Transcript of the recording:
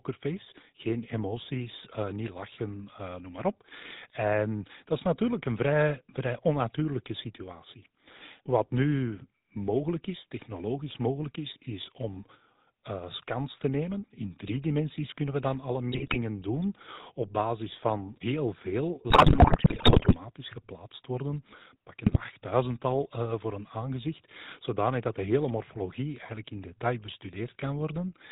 pokerface. Geen emoties, eh, niet lachen, eh, noem maar op. En dat is natuurlijk een vrij, vrij onnatuurlijke situatie. Wat nu mogelijk is, technologisch mogelijk is, is om eh, scans te nemen. In drie dimensies kunnen we dan alle metingen doen op basis van heel veel landmarks die automatisch geplaatst worden. Pak een 8000 eh, voor een aangezicht, zodanig dat de hele morfologie eigenlijk in detail bestudeerd kan worden.